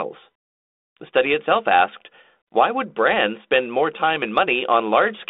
channels. The study itself asked why would brands spend more time and money on large